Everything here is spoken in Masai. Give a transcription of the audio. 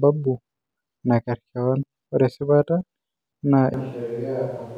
sababu nakerr keon ore esipata naa aishereea apa